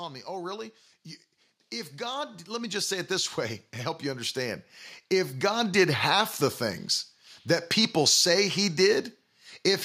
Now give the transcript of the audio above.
on me. Oh, really? You, if God, let me just say it this way, help you understand. If God did half the things that people say he did, if